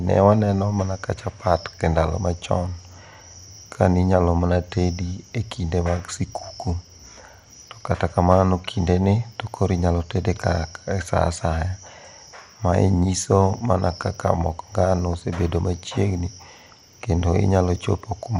ne waneno mana ka chapat e ndalo machon kaninyalo mana tedi e kinde mag sikuku to kata kamano, kindeni to koro inyalo tedo kaka sa asaya. Mae nyiso mana kaka sani mok ngano osebedo machiegni, kendo inyalo chopo kumoro